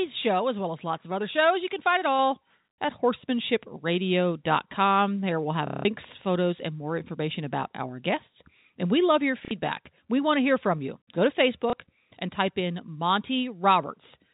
show, as well as lots of other shows, you can find it all at horsemanshipradio.com. There we'll have links, photos, and more information about our guests. And we love your feedback. We want to hear from you. Go to Facebook and type in Monty Roberts.